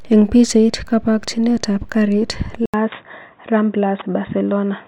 Eng pichait: kabokchinet ab garit Las Ramblas, Barcelona